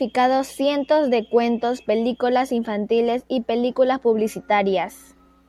planificado cientos de cuentos, películas infantiles y películas publicitarias.